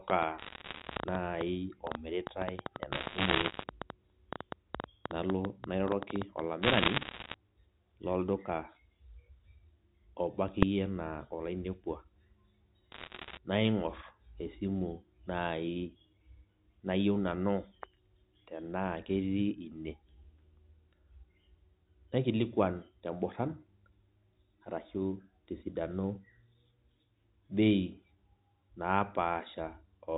duka nai omiritai nena simui. Nalo nairoroki olamirani, lolduka oba akeyie enaa olainepua. Naing'or esimu nai nayieu nanu tenaa ketii ine. Naikilikwan teborran arashu tesidano bei napaasha